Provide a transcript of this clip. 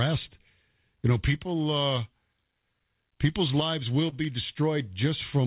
depressed. You know, people uh, people's lives will be destroyed just from